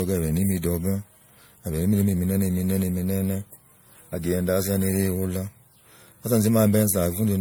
abehe na mdoka abahi na milima minene minene minene, agenda tza neeula asa esie mala embenzaku ndi